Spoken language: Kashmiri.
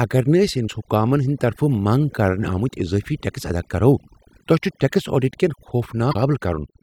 اگر نہٕ أسۍ حکامن ہنٛد طرفہٕ منٛگ کرنہٕ آمت اضٲفی ٹیکس ادا کرو، تۄہہ چھ ٹیکس آڈٹ کین خوفناک مقابلہٕ کرن